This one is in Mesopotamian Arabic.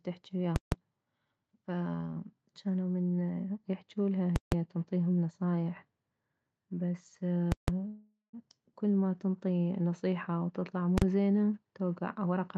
تحجي وياهم فجانو من يحجولها هي تنطيهم نصايح بس كلما تنطي نصيحة وتطلع مو زينة توكع ورقة